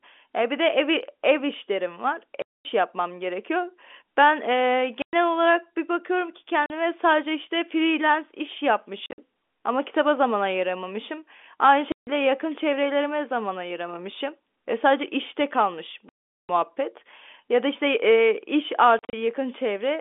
E, bir de evi, ev işlerim var. işi yapmam gerekiyor. Ben e, genel olarak bir bakıyorum ki kendime sadece işte freelance iş yapmışım. Ama kitaba zaman ayıramamışım. Aynı şekilde yakın çevrelerime zaman ayıramamışım. E, sadece işte kalmış muhabbet. Ya da işte e, iş artı yakın çevre